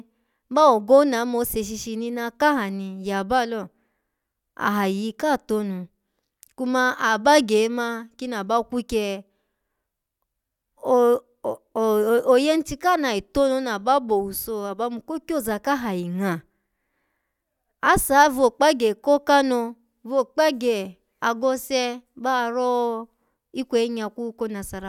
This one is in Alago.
ba wogowuna ome ose shishini na kaha ni yaba lo aha yiyika tonu kuma aba yoma kina ba kwukye o- o- oyanchi ka nayi tonu oni aba bo owuso aba yimu ko kyoza kaha yi nga asaha vokpagye ko kano, vokpagye agose ba ro ikweyi nyakwu ko nasarawa